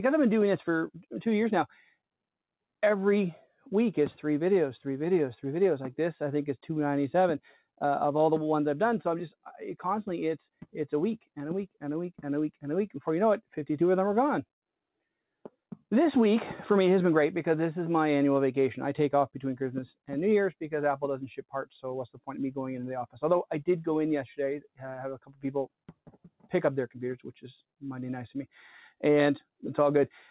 because I've been doing this for two years now, every week is three videos, three videos, three videos. Like this, I think is 297 uh, of all the ones I've done. So I'm just I, constantly, it's, it's a week and a week and a week and a week and a week. Before you know it, 52 of them are gone. This week for me has been great because this is my annual vacation. I take off between Christmas and New Year's because Apple doesn't ship parts, so what's the point of me going into the office? Although I did go in yesterday, uh, have a couple people pick up their computers, which is mighty nice of me, and it's all good.